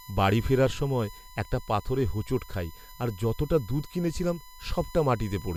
বাড়ি ফেরার সময় একটা পাথরে হোঁচট খাই আর যতটা দুধ কিনেছিলাম সবটা মাটিতে পড়ে